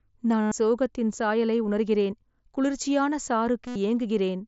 நான் சோகத்தின் சாயலை உணர்கிறேன், குளிர்ச்சியான சாறுக்கு ஏங்குகிறேன்.